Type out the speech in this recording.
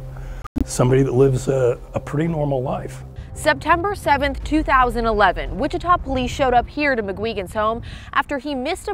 somebody that lives a, a pretty normal life. September 7, 2011, Wichita police showed up here to McGuigan's home after he missed a